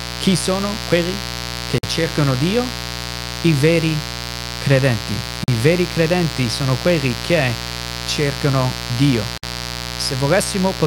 chi sono quelli che cercano Dio? I veri credenti. I veri credenti sono quelli che cercano Dio. Se volessimo